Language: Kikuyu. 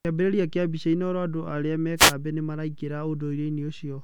Kĩambĩrĩria kĩa mbica, Innoro andũ arĩa me kambĩ nĩmaraigĩra ũndũireinĩ ũcio